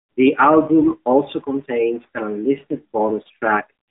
The album also contains an unlisted bonus track,